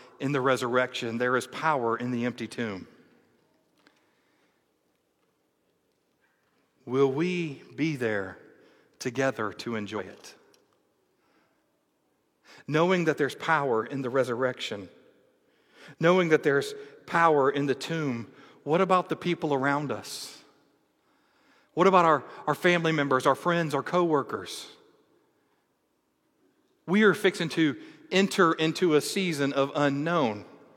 in the resurrection, there is power in the empty tomb. Will we be there together to enjoy it? Knowing that there's power in the resurrection, knowing that there's power in the tomb, what about the people around us? What about our, our family members, our friends, our coworkers? We are fixing to enter into a season of unknown.